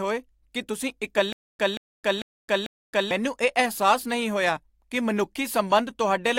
ਹੋਏ ਕਿ ਤੁਸੀਂ ਇਕੱਲੇ ਮੈਨੂੰ ਇਹ ਅਹਿਸਾਸ ਨਹੀਂ ਹੋਇਆ ਕਿ ਮਨੁੱਖੀ ਸੰਬੰਧ ਤੁਹਾਡੇ